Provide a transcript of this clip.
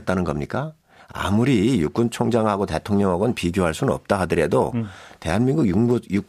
겁니까? 아무리 육군 총장하고 대통령하고는 비교할 수는 없다 하더라도 음. 대한민국 육군, 육군